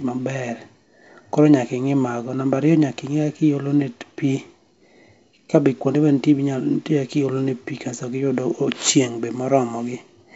maber, koro nyaki ngi' mago number ariyo nyaka ingi' ma kakiolonegi pi ka be kuondego nitie kakiolegi pi kasto giyudogo chieng' be moromogi